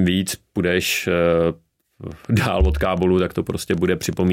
víc půjdeš eh, dál od Kábulu, tak to prostě bude připomínat